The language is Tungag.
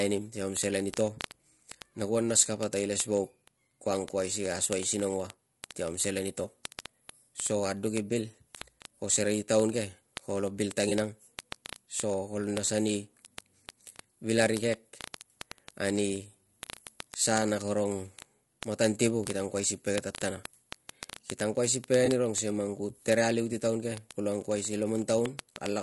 nim si kam selen i to na kuo nas kapa ta ilesvauk ko angkoai si ka asoisinong ua ti kam selen i to. So aduk i bil ko serei ti taun ke kolo bil tanginang so kolo nas ani vil arikek ani sa na karong matan tiwu kita angkuai si pege tatana. Kite angkuai si pege anirung sikei man ku tere aliu si taun ke kulo angkuai si lomontaun alakat